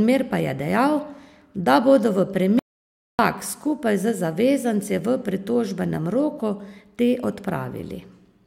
odmer pa je dejal, da bodo v primeru napak skupaj z zavezanci v pritožbenem roku te odpravili.